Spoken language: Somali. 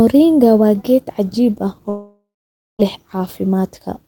Moringa waa geed cajiib ah leh caafimaadka.